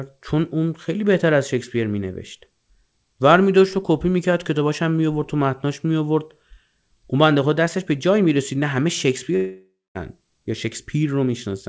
چون اون خیلی بهتر از شکسپیر مینوشت ور میداشت و کپی میکرد کتاباش هم میآورد تو متناش میآورد اون بنده خود دستش به جایی میرسید نه همه شکسپیر یا شکسپیر رو میشناسن